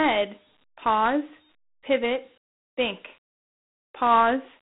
instead, pause, pivot, think. Pause,